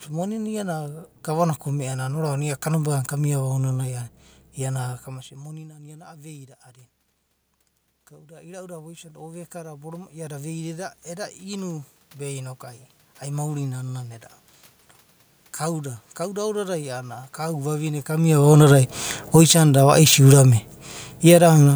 Moni na iana gavana komeanana ia kanobaganai kauiava aonanai ana kamasia moni na iana e’a veida a’adina. Kau da irau dada voisanda, oveka da, boroma da, iada veida eda inu be inoku ai maurina annana eda abia, kauda. Kauda odadai a’anana, kau, vavine kamiava aonanai voisanida, vaisi, urame iada ana